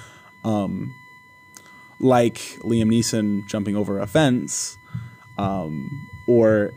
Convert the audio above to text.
Um, like Liam Neeson jumping over a fence, um, or